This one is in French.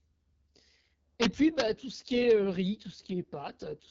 Et puis, bah, tout ce qui est euh, riz, tout ce qui est pâte, euh, tout ce